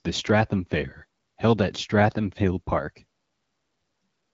the Stratham Fair, held at Stratham Hill Park.